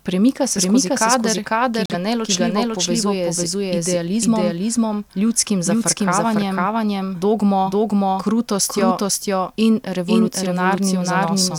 Premika se skozi kader, ki ga neločljivo povezuje z idealizmom, ljudskim zafrkavanjem, dogmo, krutostjo in revolucionarnim zanosom.